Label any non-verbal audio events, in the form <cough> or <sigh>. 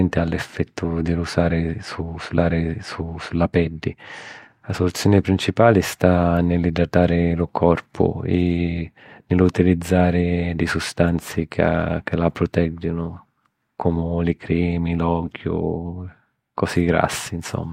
all'effettu di lu sali <hesitation> sulla peddi. A soluzioni principali sta nill'idratari lu corpu <hesitation> e l'utilizzari li sustanzi ca la progegginu comu li cremi, l'ogghiu <hesitation> cosi grassi insumma.